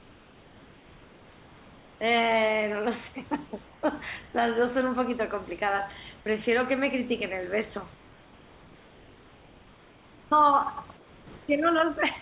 eh, no lo sé, las dos son un poquito complicadas. Prefiero que me critiquen el beso. No, Que no lo sé.